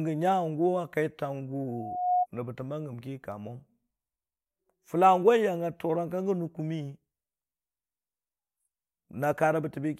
Bəngə nya hangʊwa kai tangʊ rə betəm ba gəm ki ka mwam fula hangʊ a yangnga toorang kang gən rə kʊmmi na ka rə betəbi